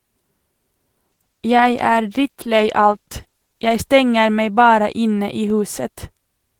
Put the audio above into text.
Jeg er drittlei alt, jeg stenger meg bare inne i huset.